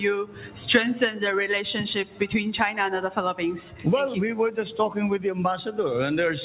you strengthen the relationship between China and the Philippines? Well, we were just talking with the ambassador, and there are